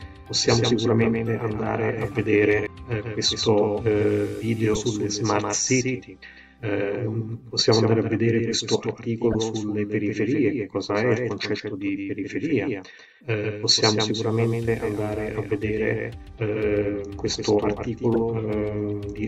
Possiamo sicuramente andare a vedere eh, questo eh, video sulle smart city, eh, un, possiamo andare a vedere questo articolo sulle periferie, che cosa è il concetto di periferia, eh, possiamo sicuramente andare a vedere ehm, questo articolo ehm, di